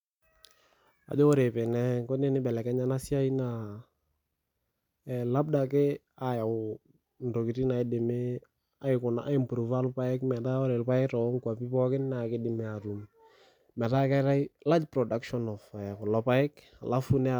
Kajo ore enikoni tenibelekenya ena siai naa teneyauni irpaek metaa ore too nkwapii pookin naa kidimi atun metaa keetae large production orpaek